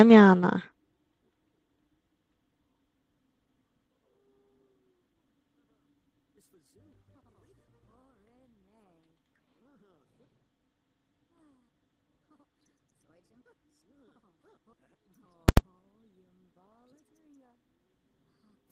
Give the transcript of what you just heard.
przemiana.